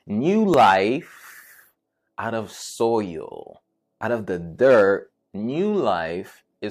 new life out of soil, out of the dirt. New life is